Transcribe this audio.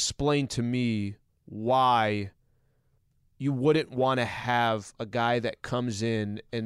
explained to me why you wouldn't want to have a guy that comes in and